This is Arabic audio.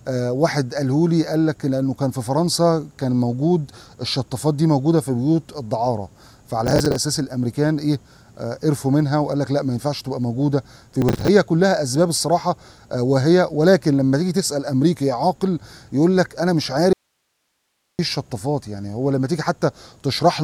آه، واحد قاله لي قال لك لانه كان في فرنسا كان موجود الشطافات دي موجوده في بيوت الدعاره فعلى هذا الاساس الامريكان ايه آه، قرفوا منها وقال لك لا ما ينفعش تبقى موجوده في بيوتها هي كلها اسباب الصراحه آه، وهي ولكن لما تيجي تسال امريكي عاقل يقول لك انا مش عارف فيش شطافات يعني هو لما تيجي حتى تشرح